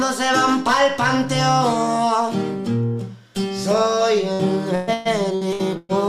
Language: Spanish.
se van pa'l panteón. Soy el bélico.